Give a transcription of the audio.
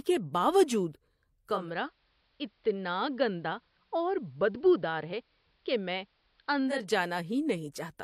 کے باوجود کمرہ اتنا گندا اور بدبو دار ہے کہ میں اندر جانا ہی نہیں چاہتا۔